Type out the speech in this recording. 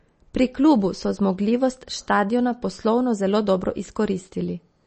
Pri klubu so zmogljivost štadiona poslovno zelo dobro izkoristili.